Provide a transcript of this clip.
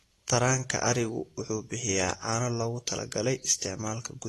Taranka arigu wuxuu bixiyaa caano loogu talagalay isticmaalka